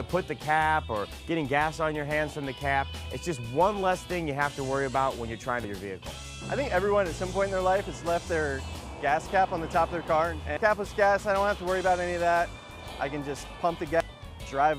put the cap or getting gas on your hands from the cap. It's just one less thing you have to worry about when you're trying to your vehicle. I think everyone at some point in their life has left their gas cap on the top of their car. And capless gas, I don't have to worry about any of that. I can just pump the drive